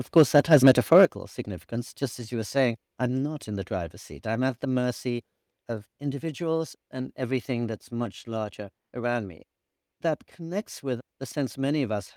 of course, that has metaphorical significance. Just as you were saying, I'm not in the driver's seat. I'm at the mercy of individuals and everything that's much larger around me. That connects with the sense many of us